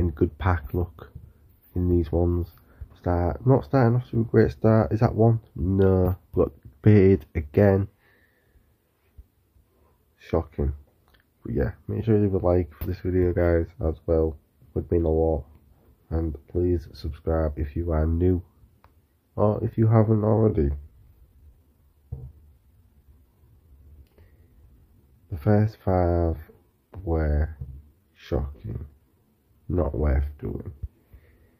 any good pack luck in these ones. Start not starting off to a great start. Is that one? No. Got paid again. Shocking. But yeah, make sure you leave a like for this video guys as well. It would mean a lot and please subscribe if you are new or if you haven't already. The first five were shocking, not worth doing.